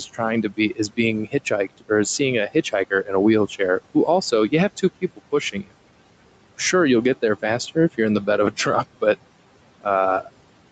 trying to be is being hitchhiked or seeing a hitchhiker in a wheelchair who also you have two people pushing you. Sure, you'll get there faster if you're in the bed of a truck, but uh,